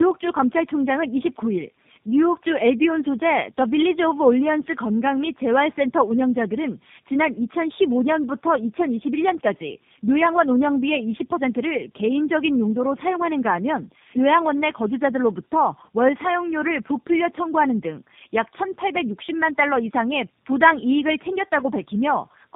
뉴욕주 검찰총장은 29일 뉴욕주 엘비온 소재 더 빌리지 오브 올리언스 건강 및 재활센터 운영자들은 지난 2015년부터 2021년까지 요양원 운영비의 20%를 개인적인 용도로 사용하는가 하면 요양원 내 거주자들로부터 월 사용료를 부풀려 청구하는 등 약 1,860만 달러 이상의 부당 이익을 챙겼다고 밝히며